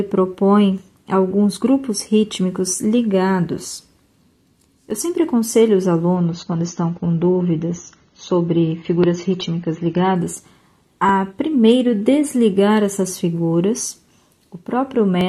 propõe alguns grupos rítmicos ligados. Eu sempre aconselho os alunos, quando estão com dúvidas sobre figuras rítmicas ligadas, a primeiro desligar essas figuras o próprio